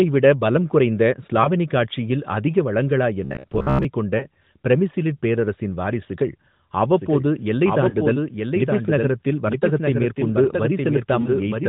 விட பலம் குறைந்த ஸ்லாவெனிக் ஆட்சியில் அதிக வளங்களா என பொறாமை கொண்ட பிரெமிசிலிட் பேரரசின் வாரிசுகள் அவ்வப்போது எல்லை தாண்டுதல் லிபிஸ் நகரத்தில் வர்த்தகத்தை மேற்கொண்டு வரி செலுத்தாமல் ஏய்த்தல்